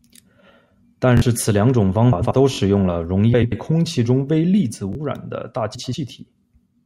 但是此两种方法都使用了容易被空气中微粒子污染的大气气体。